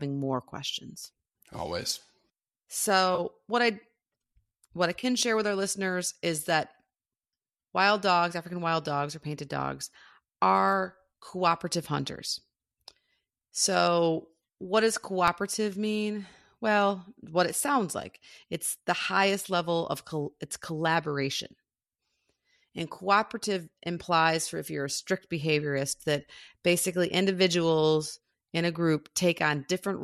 having more questions. Always. So what I, what I can share with our listeners is that wild dogs, African wild dogs or painted dogs, are cooperative hunters. So what does cooperative mean? Well, what it sounds like. It's the highest level of it's collaboration. And cooperative implies for if you're a strict behaviorist that basically individuals in a group take on different